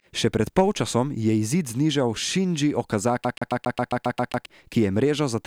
Še pred polčasom je izid znižal Šindži Okazaki, ki je mrežo